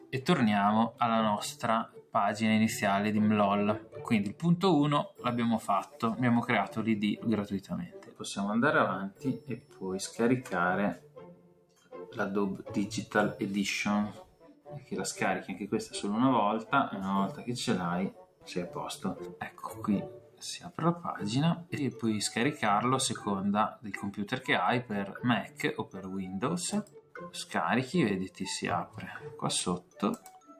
e torniamo alla nostra pagina iniziale di MLOL. Quindi il punto 1 l'abbiamo fatto, abbiamo creato l'ID gratuitamente. Possiamo andare avanti e poi scaricare l'Adobe Digital Edition che la scarichi anche questa solo una volta e una volta che ce l'hai sei a posto. Ecco qui si apre la pagina e puoi scaricarlo a seconda del computer che hai per Mac o per Windows scarichi vedi ti si apre qua sotto